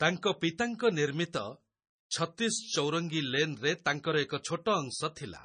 ତାଙ୍କ ପିତାଙ୍କ ନିର୍ମିତ 'ଛତ୍ତିଶ୍ ଚୌରଙ୍ଗି ଲେନ୍' ରେ ତାଙ୍କର ଏକ ଛୋଟ ଅଂଶ ଥିଲା।